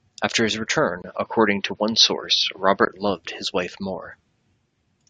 After his return according to one source Robert loved his wife more.